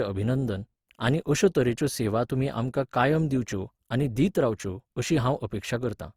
अभिनंदन, आनी अश्यो तरेच्यो सेवा तुमी आमकां कायम दिवच्यो आनी दीत रावच्यो अशीं हांव अपेक्षां करतां.